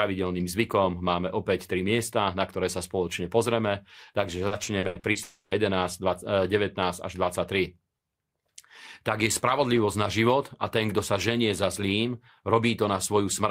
pravidelným zvykom, máme opäť tri miesta, na ktoré sa spoločne pozrieme, takže začneme príslovia 11, 20, 19 až 23 tak je spravodlivosť na život a ten, kto sa ženie za zlým, robí to na svoju smrť.